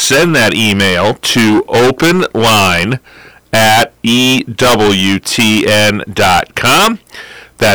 send that email to Open Line at EWTN.com. That's